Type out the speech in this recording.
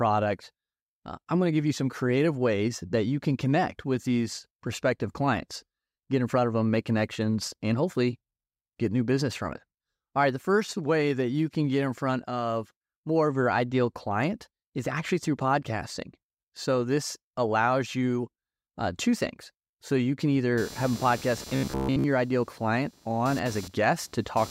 product, uh, I'm going to give you some creative ways that you can connect with these prospective clients, get in front of them, make connections, and hopefully get new business from it. All right, the first way that you can get in front of more of your ideal client is actually through podcasting. So this allows you uh, two things. So you can either have a podcast and bring your ideal client on as a guest to talk